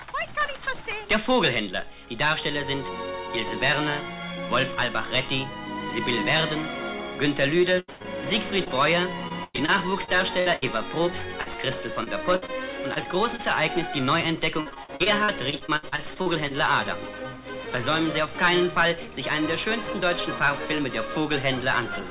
Heute kann ich's verstehen. Der Vogelhändler. Die Darsteller sind Ilse Werner, Wolf Albach-Retti, Sibyl Werden, Günter Lüders, Siegfried Breuer und die Nachwuchsdarsteller Eva Probst als Christel von der Post und als großes Ereignis die Neuentdeckung Gerhard Riedmann als Vogelhändler Adam versäumen Sie auf keinen Fall, sich einen der schönsten deutschen Farbfilme der Vogelhändler anzusehen.